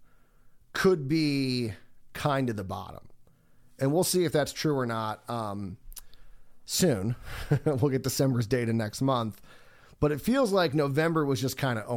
could be kind of the bottom. And we'll see if that's true or not um, soon. we'll get December's data next month. But it feels like November was just kind of, oh